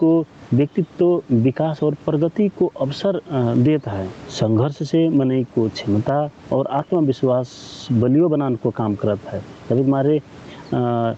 को व्यक्तित्व विकास और प्रगति के अवसर देत हए संघर्ष से मनइको क्षमता और आत्मविश्वास बलियो बनान काम करत हए । तवहिक मारे